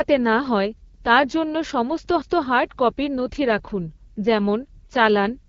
যাতে না হয় তার জন্য সমস্ত হার্ড কপির নথি রাখুন, যেমন চালান,